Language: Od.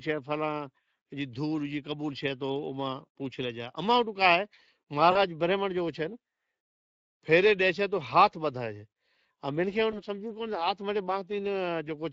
چھے اماں وٹ کا اے مہراج برہمنڑ جو اے پھیرے جو ڈیسے تو ہاتھ بدہائسے منکیاں جکو سمجھیں کونہیں ہاتھ جکو باندھے جکو